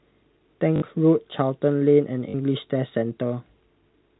Tank Road Charlton Lane and English Test Centre